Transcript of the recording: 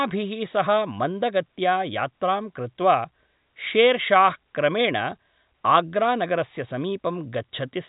सह मन्दगत्या यात्रां कृत्वा, शेर् शाह् क्रमेण आग्रानगरस्य समीपं गच्छति